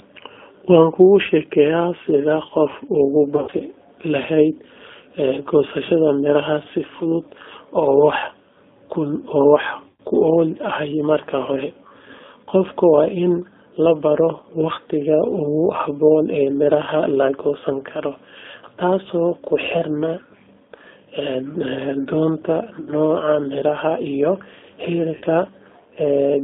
Waankugu sheegayaa sidaad qof ugu bari lahayd goosashada miraha si fudud oo wax ku ool ah marka hore, qofka waa in la baro waqtiga ugu habboon ee miraha la goosan karo, taasoo ku xirnaan doonta nooca miraha iyo heerka